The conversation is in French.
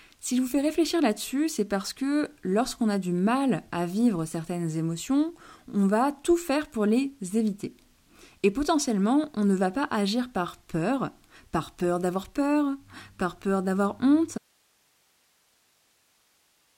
si je vous fais réfléchir là-dessus, c'est parce que lorsqu'on a du mal à vivre certaines émotions, on va tout faire pour les éviter. Et potentiellement, on ne va pas agir par peur, par peur d'avoir peur, par peur d'avoir honte, désagréable.